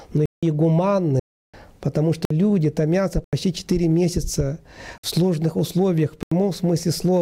но и гуманным, потому что люди томятся почти 4 месяца в сложных условиях, в прямом смысле слова,